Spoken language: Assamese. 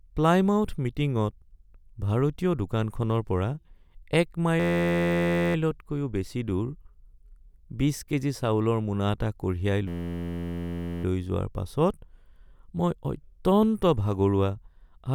প্লাইমাউথ মিটিংত ভাৰতীয় দোকানখনৰ পৰা এক মাইলতকৈও বেছি দূৰ ২০ কেজি চাউলৰ মোনা এটা কঢ়িয়াই লৈ যোৱাৰ পাছত মই অত্যন্ত ভাগৰুৱা